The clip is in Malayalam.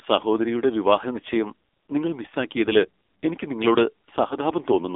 സഹോദരിയുടെ വിവാഹനിശ്ചയം നിങ്ങൾ മിസ്സാക്കിയതില് എനിക്ക് നിങ്ങളോട് സഹതാപം തോന്നുന്നു.